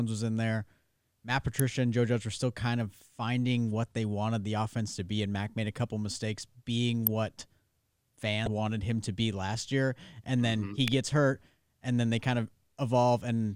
was in there, Matt Patricia and Joe Judge were still kind of finding what they wanted the offense to be, and Mac made a couple mistakes being what fans wanted him to be last year, and then mm-hmm. he gets hurt, and then they kind of evolve, and